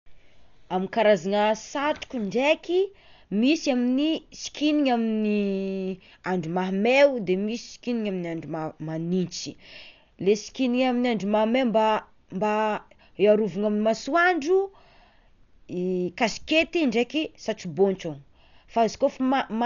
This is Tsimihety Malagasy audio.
Amin'ny karazana satroko ndraiky misy amin'ny sikininy amin'ny andro mamay de misy sikininy amin'ny andro magnintsy; le sikininy amin'ny andro mamay mba mba hiarovana amy masoandro: i kasikety ndraiky satrobontsiny, fa izy kôfa ma-